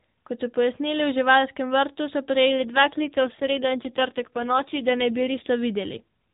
Kot so pojasnili v živalskem vrtu, so prejeli dva klica v sredo in četrtek ponoči, da naj bi riso videli.